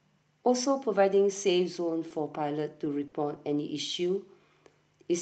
also providing safe zones for pilots to report any issues is